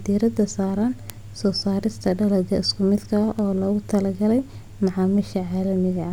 diiradda saaraan soo saarista dalagyo isku mid ah oo loogu talagalay macaamiisha caalamiga ah.